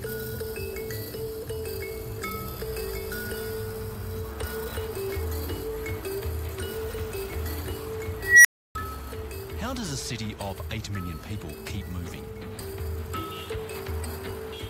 8 million people keep moving.